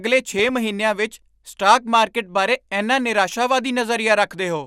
ਅਗਲੇ ਛੇ ਮਹੀਨਿਆਂ ਵਿੱਚ ਸਟਾਕ ਮਾਰਕੀਟ ਬਾਰੇ ਇੰਨਾ ਨਿਰਾਸ਼ਾਵਾਦੀ ਨਜ਼ਰੀਆ ਰੱਖਦੇ ਹੋ